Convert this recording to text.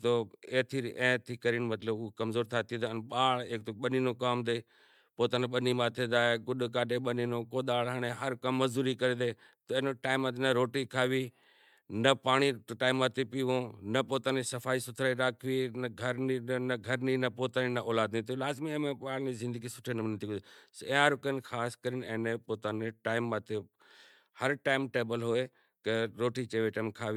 تو ایم کمزور تھاتو بیزو بنی نو کام سے ناں خوراک سوٹھی نتھی ہر ٹیم ٹیبل ہوئے کہ